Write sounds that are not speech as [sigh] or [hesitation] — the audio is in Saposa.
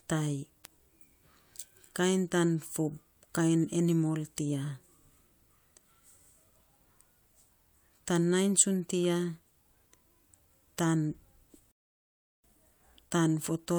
tai. Kain tan fo kain enimol ti ya. Tan nainy tsun ti ya, tan [hesitation] tan fo